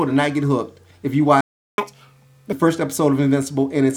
to not get hooked if you watch the first episode of Invincible in its